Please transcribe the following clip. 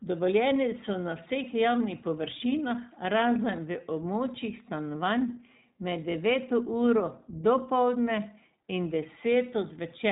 Dovoljeni so na vseh javnih površinah, razen v območjih stanovanj, med deveto uro dopoldne in deseto zvečer,